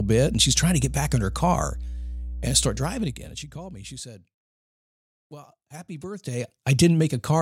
bit and she's trying to get back in her car and start driving again and she called me she said well happy birthday i didn't make a card